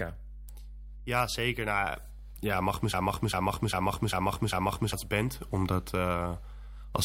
Ja, zeker. Nou, ja, mag misschien geplaatst bent. Omdat eh, als